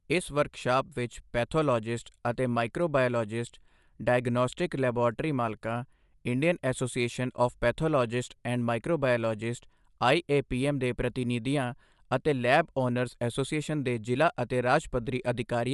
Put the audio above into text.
ਇਸ ਵਰਕਸ਼ਾਪ ਵਿੱਚ ਪੈਥੋਲੋਜਿਸਟ ਅਤੇ ਮਾਈਕ੍ਰੋਬਾਇਓਲੋਜਿਸਟਸ, ਡਾਇਗਨੌਸਟਿਕ ਲੈਬਾਰਟਰੀ ਮਾਲਕਾਂ, Indian association of pathologist and microbiologists IAPM ਦੇ ਪ੍ਰਤੀਨਿਧੀਆਂ ਅਤੇ ਲੈਬ ਓਨਰਜ਼ ਐਸੋਸੀਏਸ਼ਨ ਦੇ ਜ਼ਿਲ੍ਹਾ ਅਤੇ ਰਾਜ ਪੱਧਰੀ ਅਧਿਕਾਰੀਆਂ